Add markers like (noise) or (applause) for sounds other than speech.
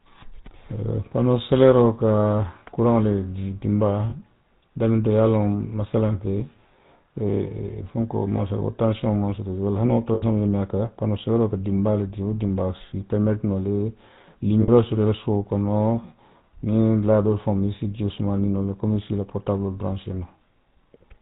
Panoo soleeroo ka kuraŋo le dii, dinbaa, daamiŋ to, i ye a loŋ. masalaŋ fee, (hesitation) fonkoo, tansiyoŋ, oti tansiyoŋ maŋ soto je, walla hani wo tansiyoŋo miŋ miŋ a ka, panoo soleeroo ye ka dinbaa le dii, wo dinbaa, a si i peeriimeetiri noo le, niimeeroo soto i la suo kono, niŋ dulaa doolu faŋo i se jee sumuyaandi noo le komiŋ i si i la poritabuloo baransee noo.